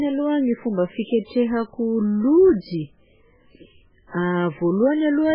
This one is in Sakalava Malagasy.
aloha gny fomba fiketrehako lojy: voalohany aloha